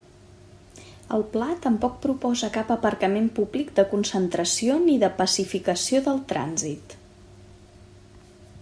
El Pla tampoc proposa cap aparcament públic de concentració ni de pacificació del trànsit.